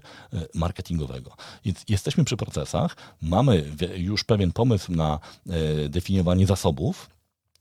e, marketingowego. Więc jesteśmy przy procesach, mamy już pewien pomysł na e, definiowanie zasobów